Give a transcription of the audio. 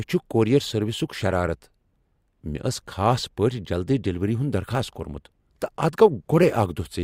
چُھ کوریر سٔروسُک شرارتھ۔ مےٚ ٲس خاص پٲٹھۍ جلدی ڈلیوری ہُنٛد درخاست کورمُت ، تہٕ اتھ گوٚو گۄڑے اکھ دۄہ